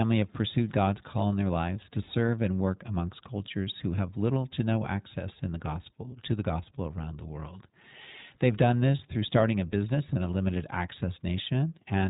family have pursued God's call in their lives to serve and work amongst cultures who have little to no access in the gospel to the gospel around the world. They've done this through starting a business in a limited access nation, and